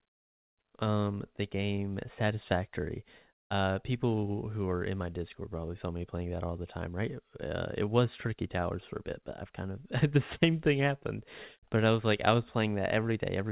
um the game Satisfactory. Uh, people who are in my Discord probably saw me playing that all the time, right? Uh, it was Tricky Towers for a bit, but I've kind of the same thing happened. But I was like, I was playing that every day, every